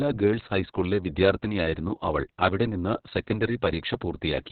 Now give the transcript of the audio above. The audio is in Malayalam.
ഗേൾസ് ഹൈസ്കൂളിലെ വിദ്യാർത്ഥിനിയായിരുന്നു അവൾ, അവിടെ നിന്ന് സെക്കൻഡറി പരീക്ഷ പൂർത്തിയാക്കി.